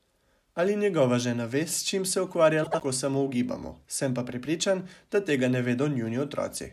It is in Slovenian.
Ali njegova žena ve, s čim se ukvarja, lahko samo ugibamo, sem pa prepričan, da tega ne vedo njuni otroci.